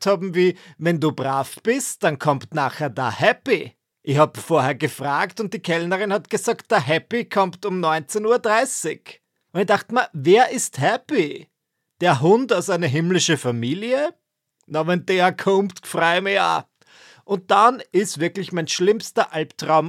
haben wie, wenn du brav bist, dann kommt nachher da Happy. Ich habe vorher gefragt und die Kellnerin hat gesagt, der Happy kommt um 19.30 Uhr. Und ich dachte mir, wer ist Happy? Der Hund aus einer himmlischen Familie? Na, wenn der kommt, freu mich auch. Und dann ist wirklich mein schlimmster Albtraum